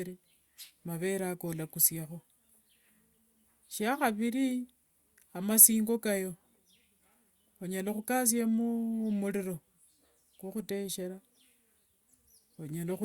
mavere ako ulakusiakho, shiakhaviri amasingo kayo, onyala khukatsia mumuriro, kwokhuteshera, onyala